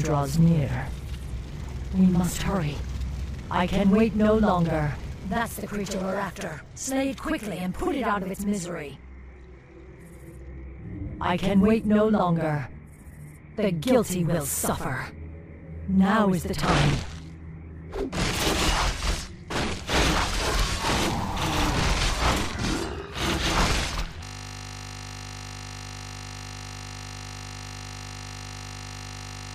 draws near. We must hurry. I can wait no longer. That's the creature we're after. Slay it quickly and put it out of its misery. I can wait no longer. The guilty will suffer. Now is the time.